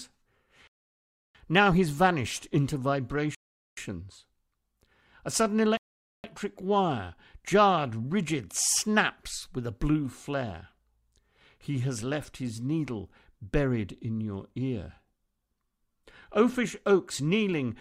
Now he's vanished into vibrations. A sudden electric wire, jarred, rigid, snaps with a blue flare. He has left his needle buried in your ear. Oafish oaks, kneeling,